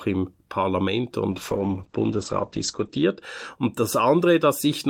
im Parlament und vom Bundesrat diskutiert. Und das andere, das ich